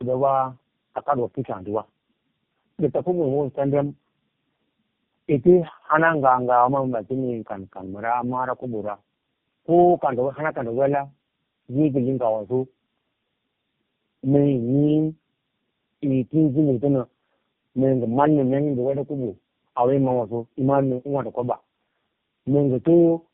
kadaws a kadoo puttaadi wa, dat s kobo yin wasats dam ete hans nga ngawa ma mee keen kau kanmara mara kobore ko ko ka nda hana ka nda wals ngiilik nga waso yin ii yi aii kiniton na mee nga mak neniyaage nga wede kobo auwe ngak mawaso yo ma’an nda koboa mee too